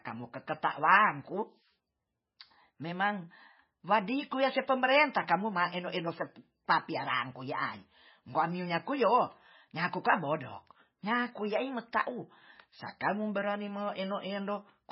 kamu ka ketawang ku memang wadi kuwe se pemertah kamu ma eno-eno sepapiarang kulian maminya kuyo o nyaku kwa bodok nyaku nyaku ya ing merta u sadalmu berani maendo-endo